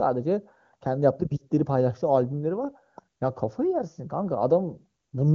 sadece kendi yaptığı beatleri paylaştığı albümleri var. Ya kafayı yersin kanka adam bununla